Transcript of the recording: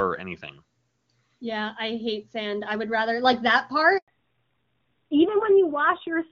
or anything. Yeah, I hate sand. I would rather like that part. Even when you wash yourself